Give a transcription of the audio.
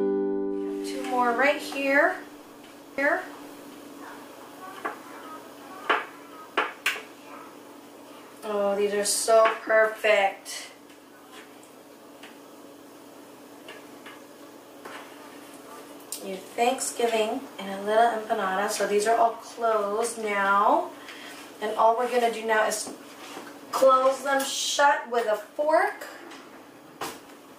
here. Oh, these are so perfect. Your Thanksgiving and a little empanada. So these are all closed now. And all we're going to do now is close them shut with a fork.